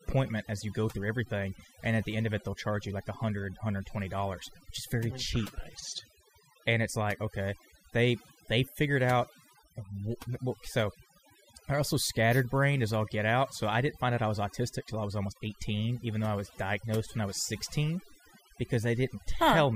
appointment as you go through everything and at the end of it they'll charge you like a hundred hundred twenty dollars which is very oh, cheap Christ. and it's like okay they they figured out um, so I also scattered brain as all get out. So I didn't find out I was autistic till I was almost 18, even though I was diagnosed when I was 16 because they didn't tell huh.